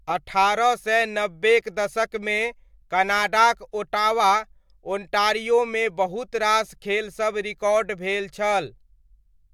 अठारह सय नब्बेक दशकमे कनाडाक ओटावा, ओण्टारियोमे बहुतरास खेलसभ रिकॉर्ड भेल छल।